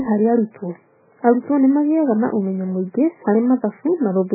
harĩ arutwo: Arutwo nĩ magĩaga na ũmenyo mũingĩ harĩ mathabu na